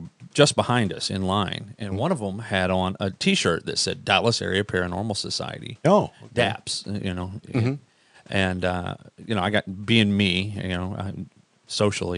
just behind us in line. And mm-hmm. one of them had on a t-shirt that said Dallas area paranormal society. Oh, okay. DAPS, you know, mm-hmm. and, uh, you know, I got being me, you know, socially.